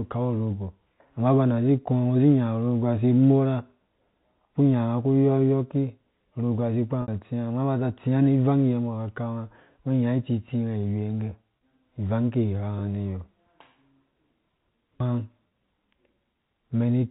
ukau urogo, ɛma nuya unga ba nasi ikø, ungo inya uvogoa. si imorha, kpuru nuya hunga kuyɔyɔki urogo a si ikpang atsia ama abaza atsia ni ivangye umbɔ aka akau unga ungo inya itsitsi iwwengge ivang ki ighanga nyɔ umɛn ni